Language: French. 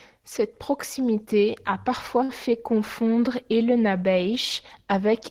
Cette proximité a parfois fait confondre Ellenabeich avec